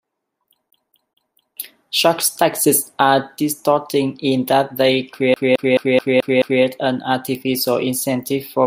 Such taxes are distorting in that they create an artificial incentive for